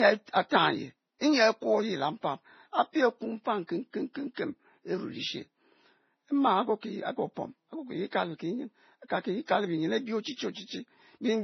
at an nye nyi alsuo e’ye le-mpam, apie alsuo mpam nkem kem kem kem kem erue le-eshua ima a’puo pom, a’guo kiye lsalo kinyen, aka ki ye-kalo binyen a’bi ochi ochi ochichi, binyen